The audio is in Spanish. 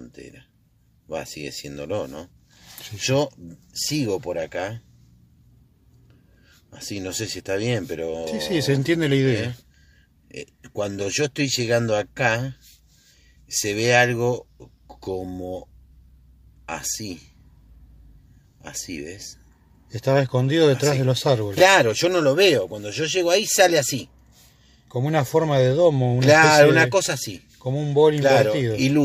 monte era va, sigue siéndolo, ¿no? Yo sigo por acá. Así, no sé si está bien, pero... Sí, sí, se entiende la idea. ¿eh? Eh, cuando yo estoy llegando acá, se ve algo como así. Así, ¿ves? Estaba escondido detrás de los árboles. Claro, yo no lo veo. Cuando yo llego ahí sale así. Como una forma de domo. Una claro, una cosa así. Como un bol invertido. Y